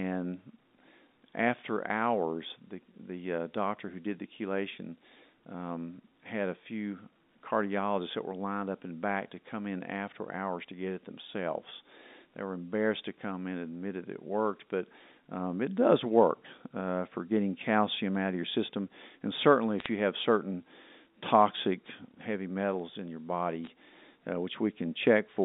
and after hours, the the uh, doctor who did the chelation um, had a few cardiologists that were lined up in back to come in after hours to get it themselves. They were embarrassed to come in, admitted it worked, but um, it does work uh, for getting calcium out of your system. And certainly, if you have certain toxic heavy metals in your body, uh, which we can check